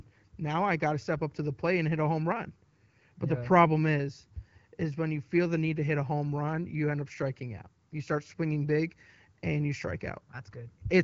now I got to step up to the plate and hit a home run. But yeah. the problem is, is when you feel the need to hit a home run, you end up striking out. You start swinging big and you strike out. That's good. It's